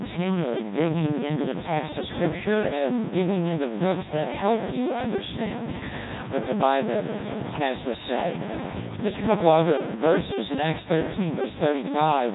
continually digging into the text of Scripture and digging into books that help you understand what the Bible has to say. Just a couple other verses. In Acts 13, verse 35,